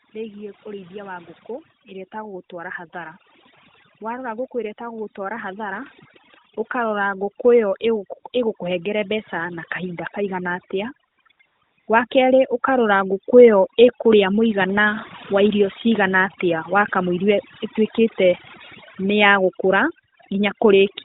rĩgiĩ ũrĩithia wa ngũkũ, ĩrĩa ĩtegũgũtwara hathara. Warora ngũkũ ĩrĩa ĩtegũgũtwara hathara, ũkarora ngũkũ ĩyo ĩgũkũhengera mbeca na kahinda kaigana atĩa, wa kerĩ ũkarora ngũkũ ĩyo ĩkũrĩa mũigana wa irio cigana atĩa wakamũiria ĩtuĩkĩte nĩya gũkũra, nginya kũrĩkia.